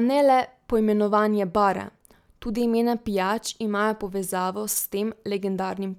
ne le poimenovanje bara, tudi imena pijač imajo povezavo s tem legendarnim